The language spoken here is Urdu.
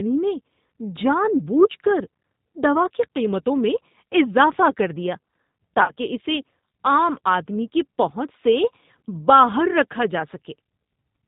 نے جان بوجھ کر دوا کی قیمتوں میں اضافہ کر دیا تاکہ اسے عام آدمی کی پہنچ سے باہر رکھا جا سکے۔